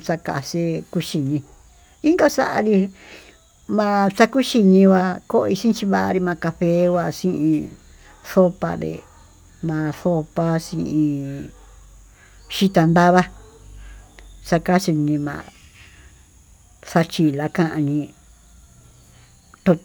xakaxhí chí inka xandii ma'a xakuu xiñuá nonrí chivanri ma'a café kua xhín, sopa de ma'a sopa xhii uun xhikan ndava'a xakaxhi nima'a xachilaka ñii